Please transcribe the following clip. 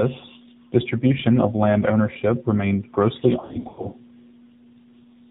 this, distribution of land ownership remained grossly unequal.